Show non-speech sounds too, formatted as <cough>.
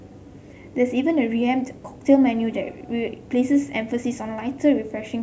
there's even a revamped cocktail menu <unintelligible> we places emphasis on lighter refreshing